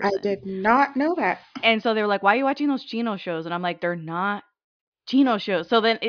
I did not know that. And so they were like, "Why are you watching those Gino shows?" And I'm like, "They're not Gino shows." So then it